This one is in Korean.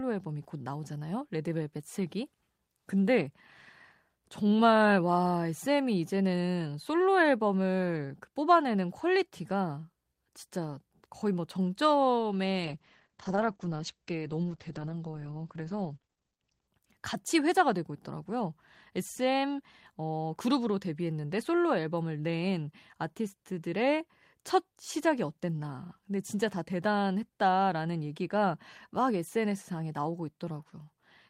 앨범이 곧 나오잖아요. 레드벨벳 슬기. 근데 정말 와 s m 이 이제는 솔로 앨범을 그 뽑아내는 퀄리티가 진짜 거의 뭐 정점에 다다랐구나 싶게 너무 대단한 거예요. 그래서 같이 회자가 되고 있더라고요. SM 어, 그룹으로 데뷔했는데 솔로 앨범을 낸 아티스트들의 첫 시작이 어땠나. 근데 진짜 다 대단했다라는 얘기가 막 SNS상에 나오고 있더라고요.